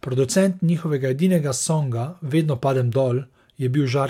Producent njihovega edinega songa Vedno padem dol je bil Žare